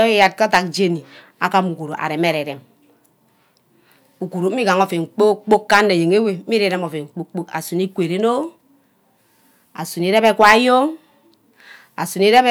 athack jeny agam uguru areme arear rem uguru mme gaha ouen kpor kpork ano ayen ewe mmi irem ouen kpor kpork asune ikwa ren o asuno irep egwai o asuno